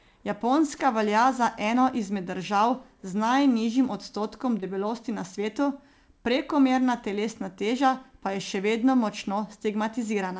Japonska velja za eno izmed držav z najnižjim odstotkom debelosti na svetu, prekomerna telesna teža pa je še vedno močno stigmatizirana.